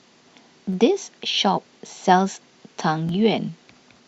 this shop sells Tang Yuen